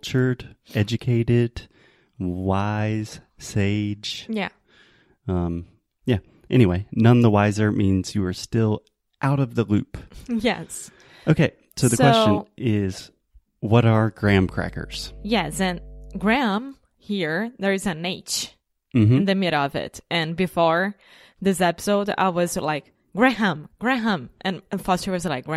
cultured, educated, wise, sage. Yeah. Um, yeah. Anyway, none the wiser means you are still out of the loop. Yes. Okay. So the so, question is what are graham crackers? Yes. And graham here, there is an H mm -hmm. in the middle of it. And before this episode, I was like, Graham, Graham. And, and Foster was like,